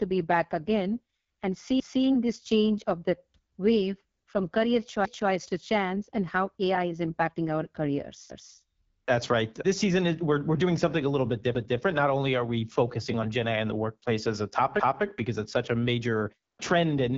to be back again and seeing this change of the wave from career choice to chance and how AI is impacting our careers. That's right. This season, we're, we're doing something a little bit different. Not only are we focusing on Gen AI in the workplace as a topic, because it's such a major trend and,